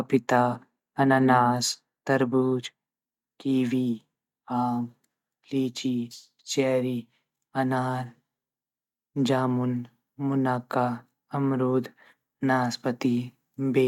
पपीता, अननास, तरबूज़, कीवी, आम, लीची, चेरी, अनार, जामुन, मुनक्का, अमरूद, नास्पति,